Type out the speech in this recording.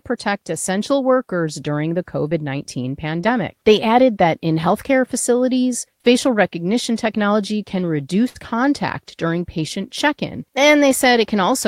protect essential workers during the COVID 19 pandemic. They added that in healthcare facilities, facial recognition technology can reduce contact during patient check in. And they said it can also